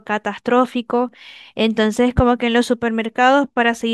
catastrófico. Entonces, como que en los supermercados, para seguir